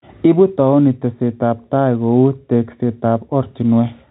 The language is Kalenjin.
Ibu towuniit teseetaab tai kou tekseetaab oratinweek